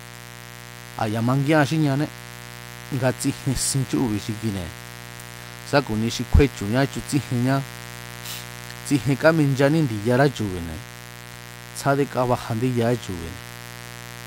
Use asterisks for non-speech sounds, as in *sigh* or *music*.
*noise* a̱ ya̱ mangían xí ñane nga tsijien sin chúu̱bi̱ xi kuine̱ sá ku̱ni xi kjúechu̱ñá chutsíjieán *noise* tsjien káminchaní ndi̱yará chu̱bi̱ne̱, tsjádé kaba ndíyará chu̱bi̱ne̱,